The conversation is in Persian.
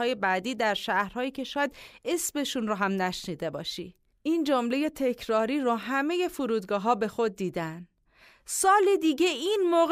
بعدی در شهرهایی که شاید اسمشون رو هم نشنیده باشی. این جمله تکراری رو همه فرودگاه ها به خود دیدن. سال دیگه این موقع